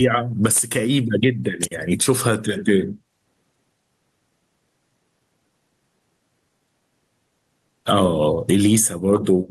بس كئيبة جدا يعني تشوفها ت- ت- اه اليسا برضو